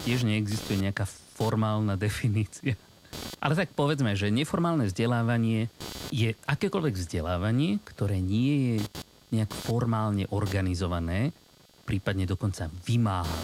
tiež neexistuje nejaká formálna definícia. Ale tak povedzme, že neformálne vzdelávanie je akékoľvek vzdelávanie, ktoré nie je nejak formálne organizované, prípadne dokonca vymáhané